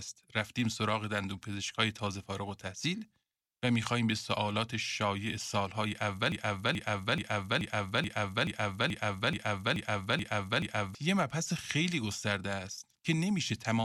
رفتیم سراغ پزشکای تازه فارغ و تحصیل و میخواهیم به سوالات شایع سالهای اول یه مبحث خیلی گسترده است که نمیشه تمام